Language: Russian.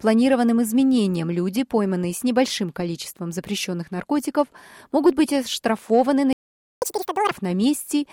запланированным изменениям, люди, пойманные с небольшим количеством запрещенных наркотиков, могут быть оштрафованы на 400 долларов на месте